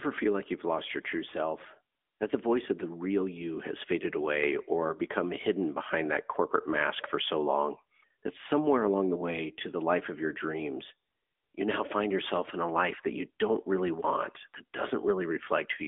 Ever feel like you've lost your true self? That the voice of the real you has faded away or become hidden behind that corporate mask for so long? That somewhere along the way to the life of your dreams, you now find yourself in a life that you don't really want, that doesn't really reflect who